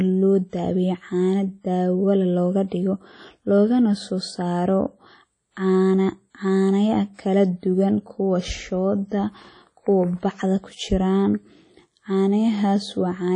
loo daweeypo caana dawa leh looga dhigo, loogana soo saaro caana, caanaya kala duwan ,kuwa shooda, kuwa bacda ku jiraan ,caanayahaas waa